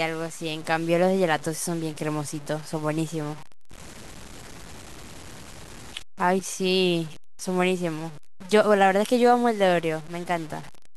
algo así. En cambio, los de gelato sí son bien cremositos, son buenísimos. Ay, sí, son buenísimos. Yo, la verdad es que yo amo el de Oreo, me encanta.